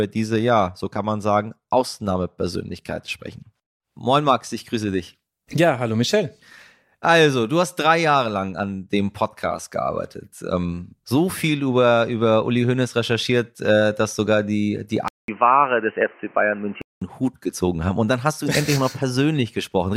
diese, ja, so kann man sagen, Ausnahmepersönlichkeit sprechen. Moin Max, ich grüße dich. Ja, hallo Michel. Also, du hast drei Jahre lang an dem Podcast gearbeitet. Ähm, so viel über, über Uli Hoeneß recherchiert, äh, dass sogar die, die Archivare des FC Bayern München ihren Hut gezogen haben. Und dann hast du ihn endlich mal persönlich gesprochen,